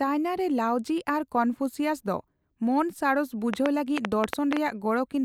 China ᱨᱮ Laozi ᱟᱨ Confucius ᱫᱚ ᱢᱚᱱ ᱥᱟᱬᱮᱥ ᱵᱩᱡᱷᱟᱣ ᱞᱟᱹᱜᱤᱫ ᱫᱚᱨᱥᱚᱱ ᱨᱮᱭᱟᱜ ᱜᱚᱲᱚ ᱠᱤᱱ